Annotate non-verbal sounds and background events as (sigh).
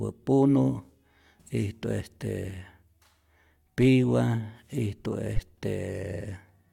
punu', ijtu este (noise) pigua, ijtu est